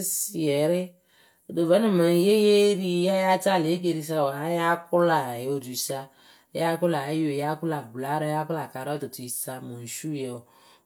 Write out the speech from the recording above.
sɨsiɛrɩ Kɨto mɨŋ vǝ́nɨŋ ye yée rii ya yáa caa lě ekeeriisa wǝ́ ya yáa kʊlaa yɨ otuisa, yáa kʊla ayoe, yáa kʊla bʊlaarǝ, yáa kʊla karɔtɨtuisa mɨŋ suuyǝ wɔɔ,